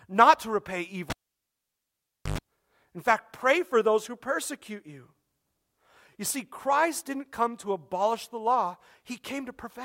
not to repay evil In fact, pray for those who persecute you. You see, Christ didn't come to abolish the law, He came to perfect